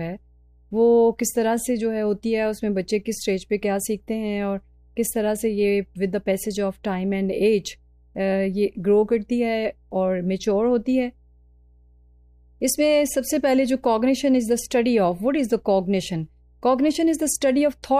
है वो किस तरह से जो है होती है उसमें बच्चे किस स्टेज पे क्या सीखते हैं और किस तरह से ये with the passage of time and age ये ग्रो करती है और मेच्योर होती है इसमें सबसे पहले जो cognition is the study of what is the cognition cognition is the study of